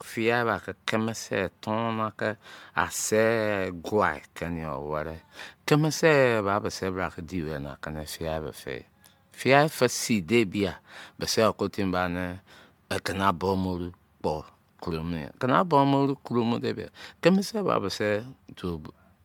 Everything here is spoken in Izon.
fiyai ba ki kimise toni ki ase gwai keni yo weri kimise ba bisi bra ki di weri na fiyai be feyi fiyai fisin de bia bise yo ko timi bani egena bomo oru kpo koromo yi egena buomo oru koromo de bia kimise ba bisi